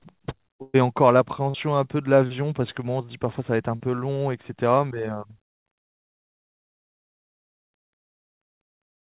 Oui, encore l'appréhension un peu de l'avion, parce que bon, on se dit parfois ça va être un peu long, etc. Mais. euh,